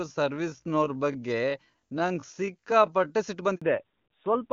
ಸರ್ವಿಸ್ನೋರ್ ಬಗ್ಗೆ ನಂಗ್ ಸಿಕ್ಕಾಪಟ್ಟೆ ಸಿಟ್ಟ್ ಬಂದಿದೆ, ಸ್ವಲ್ಪನೂ ಚೆನಾಗ್ ತೊಳ್ದಿಲ್ಲ ಅವ್ರು.